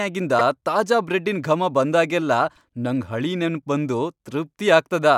ಓವನ್ಯಾಗಿಂದ ತಾಜಾ ಬ್ರೆಡ್ಡಿನ್ ಘಮ ಬಂದಾಗೆಲ್ಲ ನಂಗ್ ಹಳೀ ನೆನಪ್ ಬಂದು ತೃಪ್ತಿ ಆಗ್ತದ.